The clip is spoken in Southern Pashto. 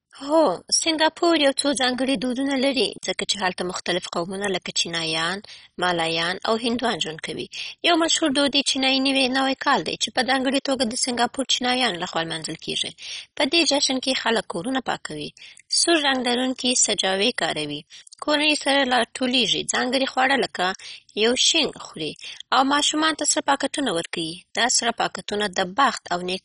هو، سنګاپور یو څو ځانګړي دودونه لري، ځکه چې هلته مختلف قومونه لکه چینایان، مالایان، او هندوان ژوند کوي. یو مشهور دود یې چینايي نوی کال دی، چې په ځانګړې توګه د سنګاپوري چینایانو لخوا لمانځل کېږي. په دې جشن کې خلک کورونه پاکوي، سور رنګ لرونکي سجاوۍ کاروي، کورنۍ سره راټولیږي، ځانګړي خواړه لکه یو شینګ خوري، او ماشومان ته سره پاکټونه ورکوي. دا سره پاکټونه د بخت او